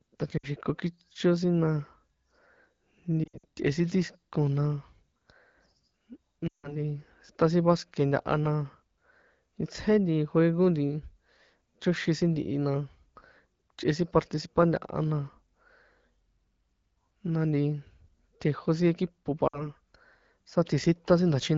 ṭa̱cha̱xi̱ko kícho sin na, nti tꞌe sin disco na, nti sitan sin basque ntaha na, itsjé nti juego nti chóxin sin ntihi, na chꞌe sin participar ntaha na, na nti tjejo sin equipo para sáti̱tsítan sin nda̱chjina